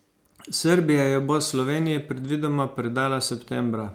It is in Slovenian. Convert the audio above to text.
Srbija jo bo Sloveniji predvidoma predala septembra.